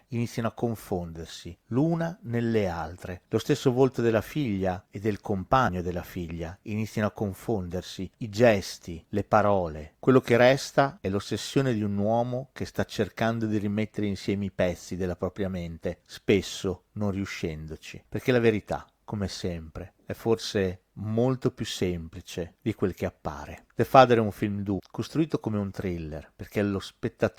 iniziano a confondersi l'una nelle altre. Lo stesso volto della figlia e del compagno della figlia iniziano a confondersi, i gesti, le parole. Quello che resta è l'ossessione di un uomo che sta cercando di rimettere insieme i pezzi della propria mente, spesso non riuscendoci, perché la verità, come sempre, è forse molto più semplice di quel che appare. The Father è un film duro, costruito come un thriller, perché lo spettatore